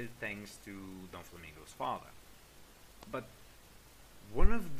thanks to Doflamingo's father. But one of